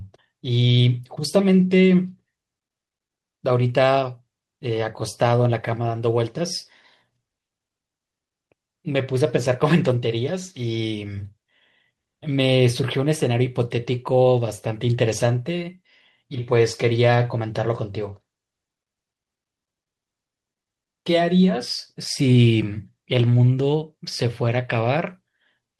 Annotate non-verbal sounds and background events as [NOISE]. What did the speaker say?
Y justamente ahorita eh, acostado en la cama dando vueltas, me puse a pensar [LAUGHS] como en tonterías y mm, me surgió un escenario hipotético bastante interesante y pues quería comentarlo contigo. ¿Qué harías si mm, el mundo se fuera a acabar